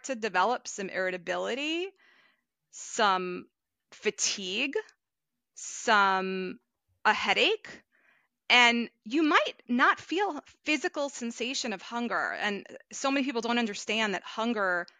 to develop some irritability, some fatigue, some a headache and you might not feel physical sensation of hunger and so many people don't understand that hunger